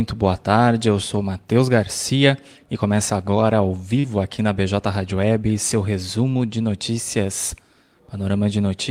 boa tarde, eu sou Matheus Garcia e começa agora ao vivo aqui na BJ Rádio Web seu resumo de notícias, panorama de